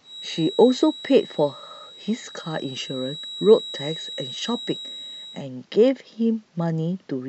she also paid for his car insurance road tax and shopping and gave him money to